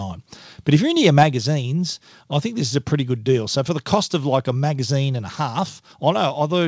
dollars but if you're into your magazines, I think this is a pretty good deal. So for the cost of like a magazine and a half, I know although